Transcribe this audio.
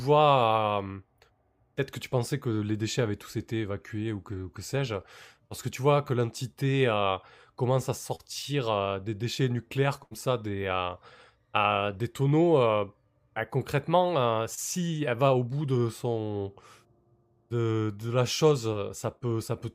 vois. Peut-être que tu pensais que les déchets avaient tous été évacués ou que, que sais-je. Parce que tu vois que l'entité euh, commence à sortir euh, des déchets nucléaires comme ça, des, euh, des tonneaux. concrètement, si elle va au bout de son. De, de, la chose, ça peut, ça peut